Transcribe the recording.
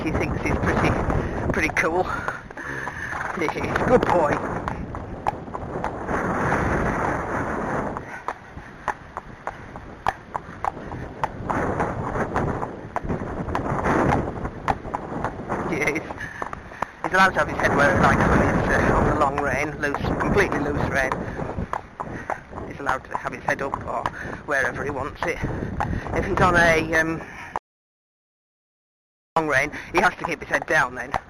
he thinks he's pretty, pretty cool. He's a good boy. he's allowed to have his head where he likes when it's uh, on the long rein, loose, completely loose rein. He's allowed to have his head up or wherever he wants it. If he's on a um, long rein, he has to keep his head down then.